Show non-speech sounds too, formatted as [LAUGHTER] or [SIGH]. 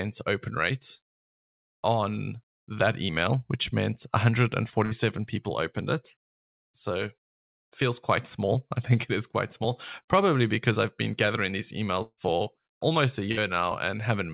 open rate on that email, which meant 147 people opened it. So feels quite small. [LAUGHS] I think it is quite small, probably because I've been gathering these emails for almost a year now and haven't